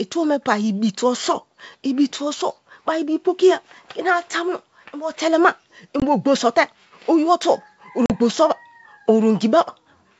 itubo me pa ibi tubo so ibi tubo so bai bi pokiya kini yana i amuno inbo telema inbo ogbo sole oyibo tubo oro ogbo soba oro ingi baba